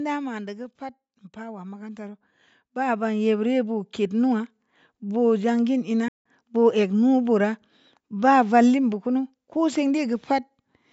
dama ndo gə pat npa wa makaranta reu ba ban e’ bireu bou ke't nua'a bui jangi boo’ yangi e’ na boo’ ek nu burə ba van le'e bu kunu koo’ sen di gə pat